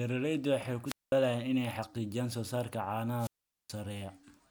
Beeraleydu waxay ku dadaalaan inay xaqiijiyaan soosaarka caanaha sarreeya.